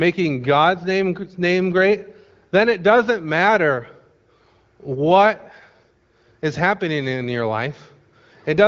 making God's name, name great, then it doesn't matter what is happening in your life. It